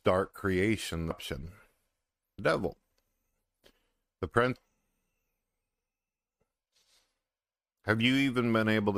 dark creation, corruption, devil, the prince Have you even been able